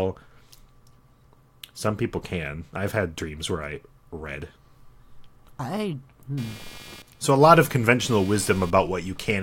Well, some people can. I've had dreams where I read. I. Hmm. So a lot of conventional wisdom about what you can